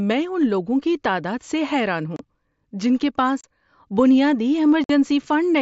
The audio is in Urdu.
میں ان لوگوں کی تعداد سے حیران ہوں جن کے پاس بنیادی ایمرجنسی فنڈ